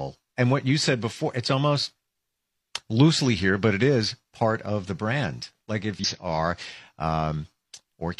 And what you said before, it's almost loosely here, but it is part of the brand. Like if are, um, or